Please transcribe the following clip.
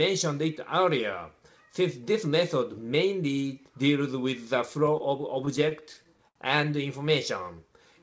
mentioned it earlier, since this method mainly deals with the flow of objects and information,